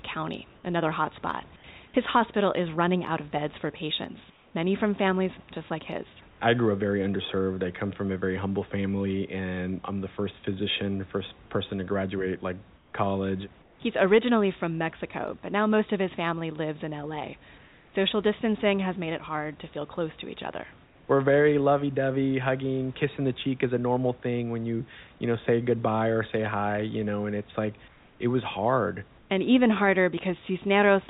County, another hotspot. His hospital is running out of beds for patients, many from families just like his. I grew up very underserved. I come from a very humble family, and I'm the first physician, first person to graduate like college. He's originally from Mexico, but now most of his family lives in LA. Social distancing has made it hard to feel close to each other we're very lovey-dovey hugging kissing the cheek is a normal thing when you you know say goodbye or say hi you know and it's like it was hard and even harder because cisneros